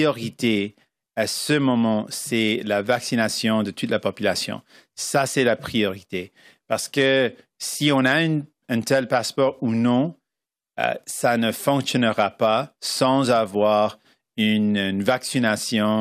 priorité à ce moment, c'est la vaccination de toute la population. Ça, c'est la priorité. Parce que si on a un tel passeport ou non, euh, ça ne fonctionnera pas sans avoir une, vaccination